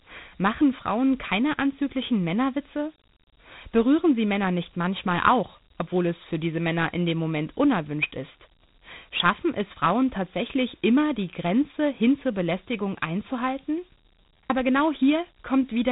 Machen Frauen keine anzüglichen Männerwitze? Berühren sie Männer nicht manchmal auch, obwohl es für diese Männer in dem Moment unerwünscht ist? Schaffen es Frauen tatsächlich immer die Grenze hin zur Belästigung einzuhalten? Aber genau hier kommt wieder